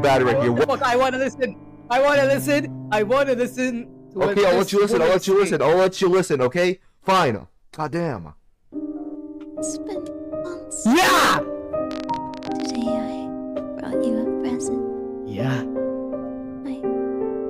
bad right here. Look, I wanna listen! I wanna listen! I wanna listen! Okay, I'll let you listen, I'll let you listen, I'll let you listen, okay? Fine. Goddamn. It's been months. Yeah! Today I brought you a present. Yeah. I